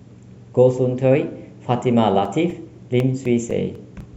Goh Soon Tioe Fatimah Lateef Lim Swee Say